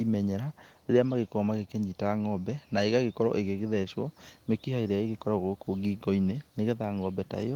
imenyera rĩrĩa magĩkoragwo magĩkĩnyita ngombe, kana ĩgagĩkorwo ĩgĩgĩthecwo mĩkiha ĩrĩa ĩgĩkoragwo gũkũ ngĩngo-inĩ nĩgetha ngombe ta ĩyo